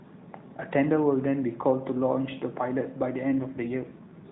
A tender will then be called to launch the pilot by the end of the year